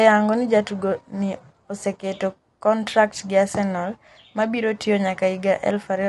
oseyango ni jatugo ni oseketo kontrak gi Arsenal mabiro tiyo nyaka higa